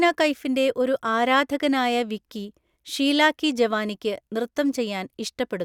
കൈഫിന്റെ ഒരു ആരാധകനായ വിക്കി ഷീല കി ജവാനിയ്ക്ക് നൃത്തം ചെയ്യാൻ ഇഷ്ടപ്പെടുന്നു.